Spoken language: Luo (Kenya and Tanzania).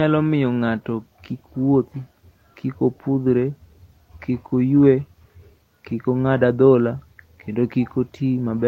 nyalo miyo ng'ato kik wuothi, kik opudhre, kik oyue, kik ong'ad adhola, kendo kik oti maber